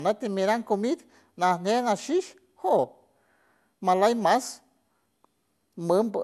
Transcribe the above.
anok timiran comid najñe nasish jo malay mas mum